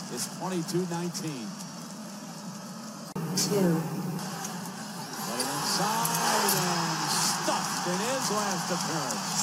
It's 22-19. Two. But inside and stuffed in his last appearance.